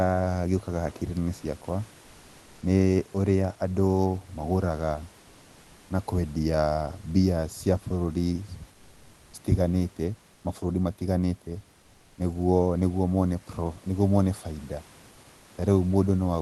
gĩũkaga hakiri-inĩ ciakwa nĩ ũrĩa andũ magũraga na kwendia mbia cia bũrũri citiganĩte, mabũrũri matiganĩte nĩguo mone bainda. Tarĩu mũndũ no